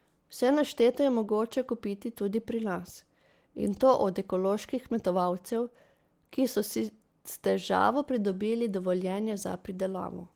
Vse našteto je mogoče kupiti tudi pri nas, in to od ekoloških kmetovalcev, ki so si s težavo pridobili dovoljenja za pridelavo.